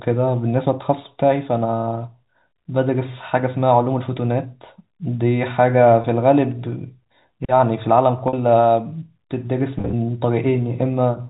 وكده بالنسبه للتخصص بتاعي فانا بدرس حاجه اسمها علوم الفوتونات دي حاجه في الغالب يعني في العالم كله بتدرس من طريقين يا اما